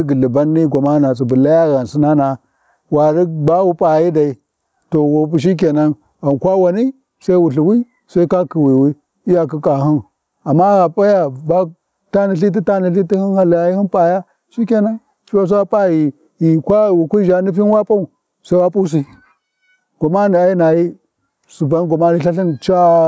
gyullhuban ni gwamana subu laya ghansinnana’a, wai Lai ba wu p’ayi dai, to wu p’u shikenan, ghan kwa wani, Sai Wulthiwi sai kakhihyin iyakhi cahyin, amma gha p’aya tani Lthiti, tani Lthiti hyn halayi hyin P’aya shikenan, piwuyi sai wa p’a ghi-ghi kwa ʒhi nufin sai wa p’au, sai wa p’a ghi-ghi kwa ʒhi nufin sai wa p’au sai wa p’usi gwamani ai nayi suban gwamani hyi LthaLthin ca-aa